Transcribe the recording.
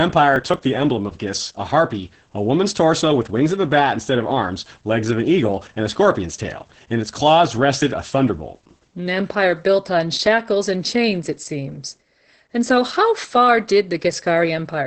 empire took the emblem of Ghis, a harpy, a woman's torso with wings of a bat instead of arms, legs of an eagle, and a scorpion's tail. In its claws rested a thunderbolt. An empire built on shackles and chains, it seems. And so, how far did the Ghiscari Empire